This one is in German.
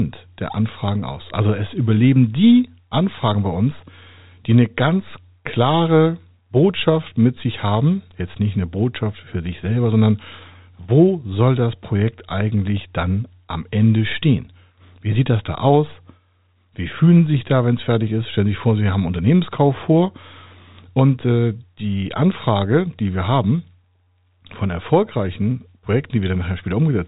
der Anfragen aus. Also es überleben die Anfragen bei uns, die eine ganz klare Botschaft mit sich haben. Jetzt nicht eine Botschaft für sich selber, sondern wo soll das Projekt eigentlich dann am Ende stehen? Wie sieht das da aus? Wie fühlen Sie sich da, wenn es fertig ist? Stellen Sie sich vor, Sie haben einen Unternehmenskauf vor und äh, die Anfrage, die wir haben von erfolgreichen Projekten, die wir dann nachher später umgesetzt